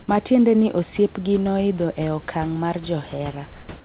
matiende ni osiepgi noidho e okang' mar johera.